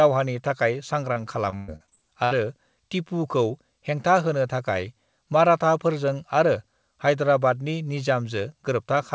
दावहानि थाखाइ सांग्रां खालामो आरो टीपू खौ हेंथा होनो थाखाय माराथा फ़ोरजों आरो हायदाराबाद नि निज़ाम जो गोरोबथा